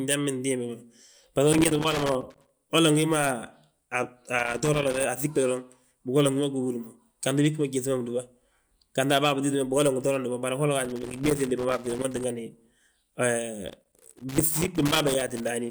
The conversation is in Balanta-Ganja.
njal bintimbi ma, bboso unwéeti boli mo hala ngi gi ma a taarale, a giŧib doroŋ, bigolla ngi ma gúbur mo. Ganti bii ggí mo gyíŧi ma bindúba, ganti a bàa bitidi ma bàa bigolla ngi toorandi mo, bari wola gaaji ma bingi ɓéeŧindi mo bàa bitida, wi ma ntíngani giŧiɓi mbagi bà yaati ndaani,